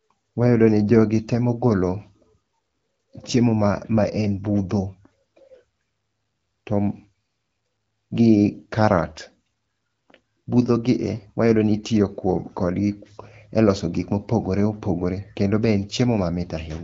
Wayudo ni jogi temo golo chiemo ma maen budho. To gi karat, budho gi e wayudo ni itiyo kuom kodgi e loso gik mopogore opogore. Kendo be en chiemo mamit ahinya.